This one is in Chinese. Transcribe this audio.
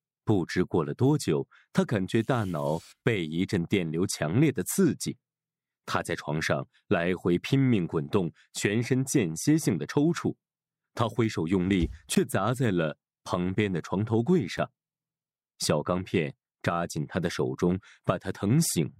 不知过了多久，他感觉大脑被一阵电流强烈的刺激。他在床上来回拼命滚动，全身间歇性的抽搐。他挥手用力，却砸在了旁边的床头柜上，小钢片扎进他的手中，把他疼醒